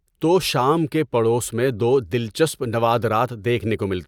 توشام کے پڑوس میں دو دلچسپ نوادرات دیکھنے کو ملتے